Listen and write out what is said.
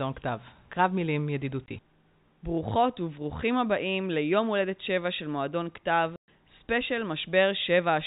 כתב, קרב מילים ידידותי. ברוכות וברוכים הבאים ליום הולדת שבע של מועדון כתב, ספיישל משבר שבע